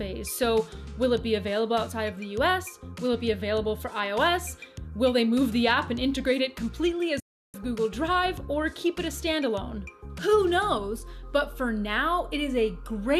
phase. So, will it be available outside of the US? Will it be available for iOS? Will they move the app and integrate it completely as of Google Drive or keep it a standalone? Who knows? But for now, it is a great